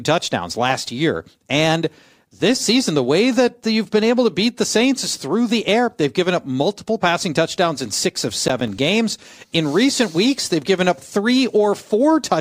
touchdowns last year. And this season, the way that you've been able to beat the Saints is through the air. They've given up multiple passing touchdowns in six of seven games. In recent weeks, they've given up three or four